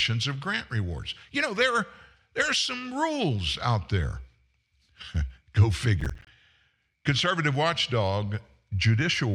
of grant rewards. You know, there, there are some rules out there. Go figure. Conservative watchdog Judicial